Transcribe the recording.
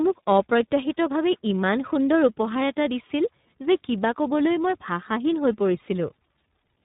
মোক অপ্ৰত্যাশিতভাৱে ইমান সুন্দৰ এটা উপহাৰ দিছিল যে কিবা ক'বলৈ মই ভাষাহীন হৈ পৰিছিলোঁ।